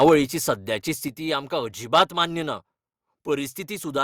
येणावळीची सद्याची स्थिती आमकां अजिबात मान्य ना. परिस्थिती